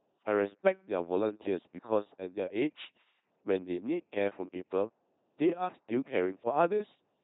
I respect their volunteers because at their age when they need care from people they are still caring for others